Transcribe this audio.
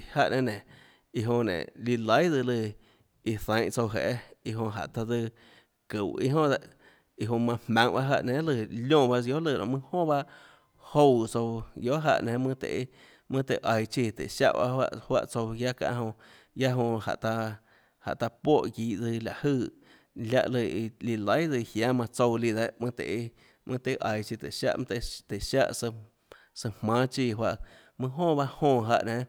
jáhã nénâ nénå iã jonã nénå líã laihà tsøã lùã iã zainhå tsouã jeê jonã jñhå taã døã çúhå iâ joà dehâ iã jonã manã jmaønhå jáhã nénâ guiohà lùã liónã bahâ tsøã guiohà lùã mønâ joà baâ joúã tsouã guiohà jáhã nénâ mønâ tøhê mønâ aiå chíã tùhå siáhã baâ juáhã tsouã guiaâ çáhã jonã jonã jánhå taã jánhå taã póhã guihå tsøã láhå jøè láhã lùã iã iã líã laihà tsøã iã jiánâ tsouã líã dehâ mønâ mønâ tøhê tøhê aiå chíã tùhå siáhã tùhã siáh søã søã jmánâ chíã juáhã mønâ joà baâ jónã jáhã nénâ